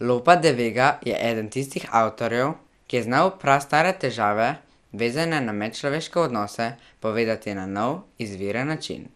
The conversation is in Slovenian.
Lopa de Vega je eden tistih avtorjev, ki je znal prastare težave, vezane na medčloveške odnose, povedati na nov, izviren način.